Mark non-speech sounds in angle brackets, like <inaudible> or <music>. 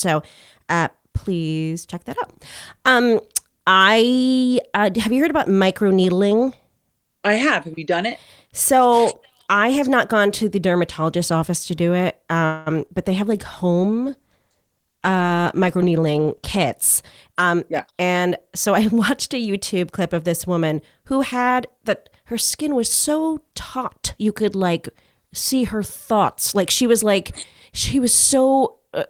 So uh, please check that out. Um, I uh, have you heard about micro needling? I have. Have you done it? So I have not gone to the dermatologist's office to do it, um, but they have like home uh, microneedling kits. Um, yeah. And so I <laughs> watched a YouTube clip of this woman who had that her skin was so taut you could like see her thoughts. Like she was like she was so uh,